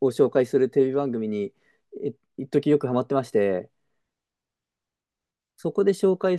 を紹介するテレビ番組に、い一時よくハマってまして、そこで紹介